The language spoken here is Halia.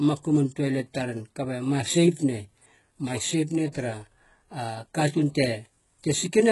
makun toelet taren kabe ma sep nei, ma sep nei tara a katuun te sikina,